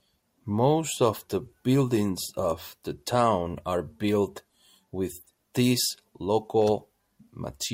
Most of the buildings of the town are built with these local